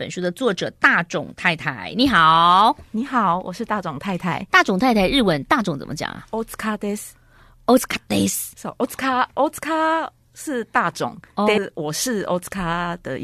本书的作者大冢太太。你好，你好，我是大冢太太。大冢太太日文大冢怎么讲啊？Otsukades，Otsukades，所以 Otsuka Otsuka 是大冢，des 是我是 Otsuka 的